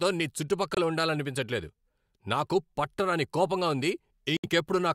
నీ చుట్టుపక్కల ఉండాలనిపించట్లేదు. నాకు పట్టరాని కోపంగా ఉంది, ఇంకెప్పుడూ నా